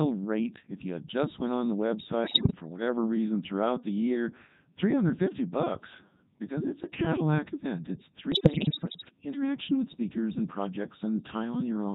rate. If you just went on the website and for whatever reason throughout the year, 350 bucks because it's a Cadillac event. It's three days of interaction with speakers and projects and time on your own.